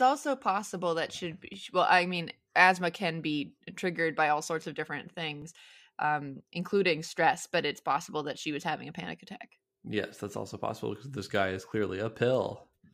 also possible that should be well. I mean, asthma can be triggered by all sorts of different things, um, including stress. But it's possible that she was having a panic attack. Yes, that's also possible because this guy is clearly a pill.